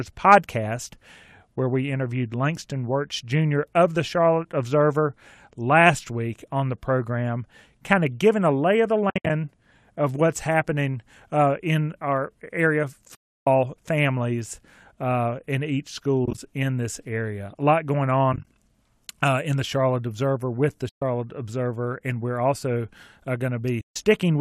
podcast, where we interviewed Langston Wertz Jr. of the Charlotte Observer last week on the program, kind of giving a lay of the land of what's happening uh, in our area football families uh, in each schools in this area. A lot going on. Uh, in the Charlotte Observer with the Charlotte Observer, and we're also uh, going to be sticking